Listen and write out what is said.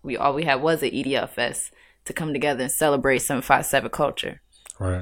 we all we had was an EDL fest to come together and celebrate 757 culture. Right.